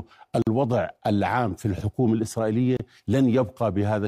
الوضع العام في الحكومه الاسرائيليه لن يبقى بهذا